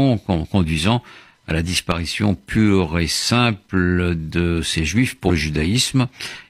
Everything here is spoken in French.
conduisant à la disparition pure et simple de ces juifs pour le judaïsme.